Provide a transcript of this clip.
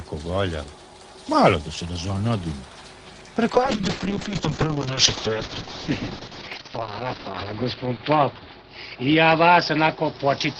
tako volja. Malo da se razonodim. Preko ajde da priupitam prvo našeg Petra. hvala, hvala, gospodin Pop. I ja vas onako počitujem